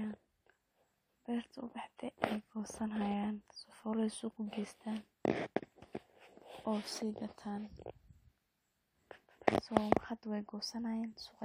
beerti ubaxde ayey gosanyaan sifola ay suuq u geystaan oo sii gataan.so hadda wey gosnayaan suqa